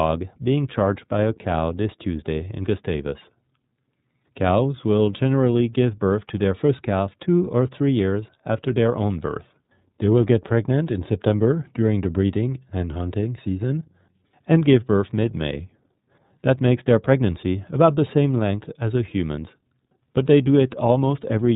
dog being charged by a cow this Tuesday in Gustavus. Cows will generally give birth to their first calf two or three years after their own birth. They will get pregnant in September during the breeding and hunting season and give birth mid May. That makes their pregnancy about the same length as a human's, but they do it almost every